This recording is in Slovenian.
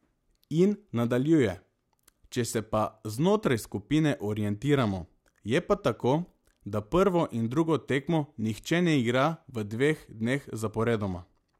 In nadaljuje: "Če se pa znotraj skupine orientiramo, je pa tako, da prvo in drugo tekmo nihče ne igra v dveh dneh zaporedoma.